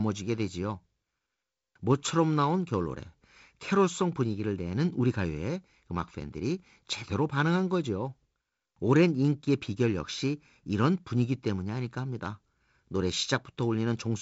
거머쥐게 되지요. 모처럼 나온 겨울 노래, 캐롤송 분위기를 내는 우리 가요의 음악 팬들이 제대로 반응한 거죠. 오랜 인기의 비결 역시 이런 분위기 때문이 아닐까 합니다. 노래 시작부터 울리는